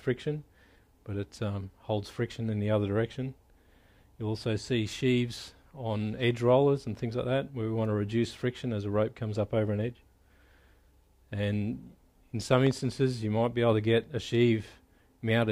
friction, but it um, holds friction in the other direction. You'll also see sheaves on edge rollers and things like that where we want to reduce friction as a rope comes up over an edge. And in some instances, you might be able to get a sheave mounted